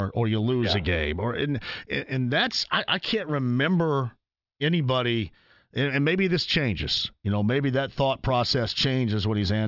or you lose yeah. a game or and and that's I, I can't remember anybody and, maybe this changes. You know, maybe that thought process changes when he's